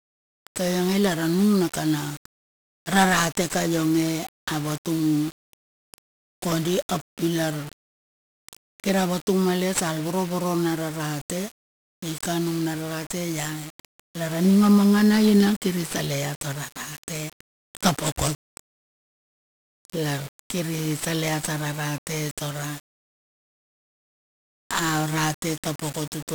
Ika ionge lar a nung nak ana rarate kai onge a vatung kodi ap ilar kir a vatung malet al vorovoro na rarate. Ika nung na rarate ia. Lar a ning a manga na ina kir itale ia tar arate tapokot, ilar kir itale tar arate taura, arate tapokot